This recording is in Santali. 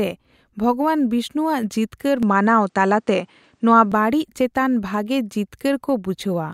ᱵᱷᱚᱜᱚᱵᱟᱱ ᱵᱤᱥᱱᱩᱣᱟᱜ ᱡᱤᱛᱠᱟᱹᱨ ᱢᱟᱱᱟᱣ ᱛᱟᱞᱟᱛᱮ ᱱᱚᱣᱟ ᱵᱟᱹᱲᱤᱡ ᱪᱮᱛᱟᱱ ᱵᱷᱟᱜᱮ ᱡᱤᱛᱠᱟᱹᱨ ᱠᱚ ᱵᱩᱡᱷᱟᱹᱣᱼᱟ